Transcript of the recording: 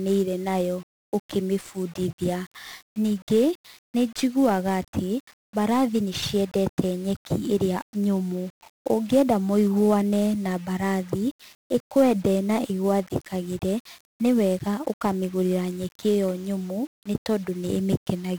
nayo ũkĩmĩbundithia. Ningĩ nĩ njiguaga atĩ mbarathi nĩ ciendete nyeki ĩria nyũmũ. Ũngĩenda mũiguane na mbarathi ĩkwende na ĩgwathĩkagĩre, nĩwega ũkamĩgũrĩra nyeki ĩyo nyũmũ nĩ tondũ nĩĩmĩkenagia